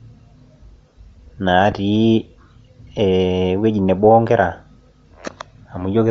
natii ee ewueji nebo wo nkera amu ijo